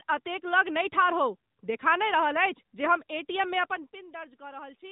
एतेक लगमे नहि ठाढ़ होउ। देखा नहि रहल अछि जे हम एटीएममे अपन पिन दर्ज क रहल छी?